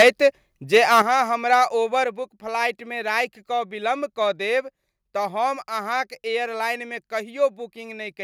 जे अहाँ हमरा ओवरबुक फ्लाइटमे राखि कऽ विलम्ब कऽ देब तँ हम अहाँक एयरलाइनमे कहियो बुकिंग नहि